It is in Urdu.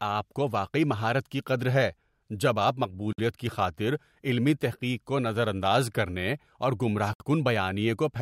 آپ کو واقعی مہارت کی قدر ہے جب آپ مقبولیت کی خاطر علمی تحقیق کو نظر انداز کرنے اور گمراہ کن بیانیے کو